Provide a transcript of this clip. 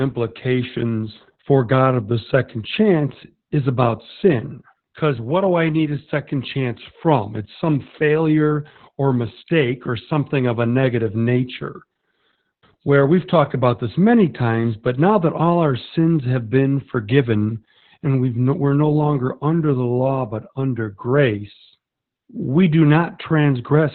implications for god of the second chance is about sin because what do I need a second chance from? It's some failure or mistake or something of a negative nature. Where we've talked about this many times, but now that all our sins have been forgiven and we've no, we're no longer under the law but under grace, we do not transgress